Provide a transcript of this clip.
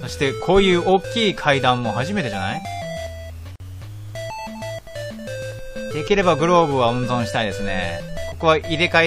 そしてこういう大きい階段も初めてじゃないできればグローブは温存したいですねここは入れ替